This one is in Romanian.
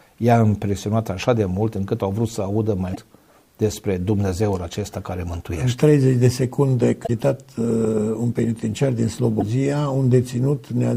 i-a impresionat așa de mult încât au vrut să audă mai despre Dumnezeul acesta care mântuiește. În 30 de secunde, când vizitat uh, un penitenciar din Slobozia, un deținut ne-a